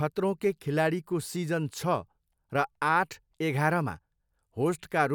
खतरों के खिलाडीको सिजन छ र आठ एघाह्रमा होस्टका